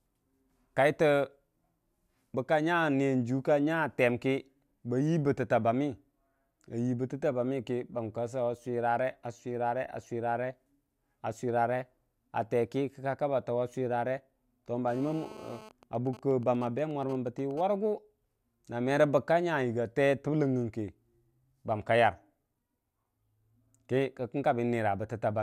kaitə bə kanya temkə ba yii bəttəta bamə kəkka jau a surare a surare a teki ka kaba taw a surare abukkə bam a be winarmən bəttə warəgu na merə bəkka nya yiga te təbləngən kə bam ka yar, kə kəkkən kabə nnra bəttəta